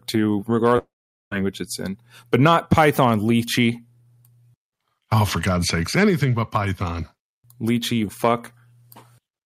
too, regardless language it's in. But not Python lychee. Oh, for God's sakes, anything but Python. Lychee, you fuck.